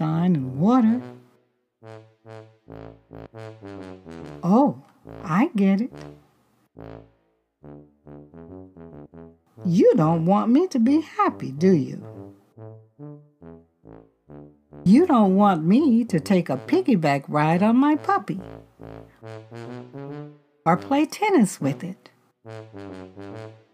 and water. Oh, I get it. You don't want me to be happy, do you? You don't want me to take a piggyback ride on my puppy or play tennis with it.